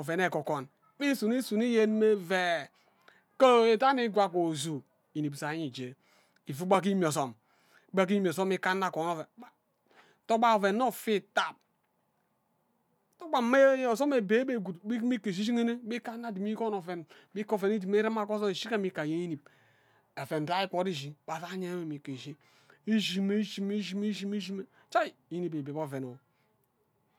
oven ekwon kwoa isuno isuno inyen mme vee edan ikwa ghe ozu inib izai ije ifu gba ghe imie ezom gba ghe imie ozom ghe anno akwon oven togba oven nne ofe itad togba mme ozom mme ebe ebe gwud ibid mme gba ijijighe nne gbe kan anno adimi ikwon oven gbe ga oven idimi irima ghe ozoi ishig mme ga aye inib oven jaghe egwud ishi gha gha anya mme ke ishi ishi mme ishi mme ishi mme ishi mme ishi mme inib ibib oven no